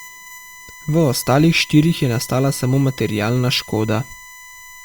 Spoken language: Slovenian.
V ostalih štirih je nastala samo materialna škoda.